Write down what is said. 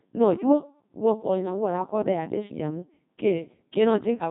'An-a' 'nynuu' 'ye-a ken-dih :nyna on 'ye-a 'o deh :a 'de :sie-dih on :eh-: :dhe-dih 'o, eh-: :mor 'on :dhe-dih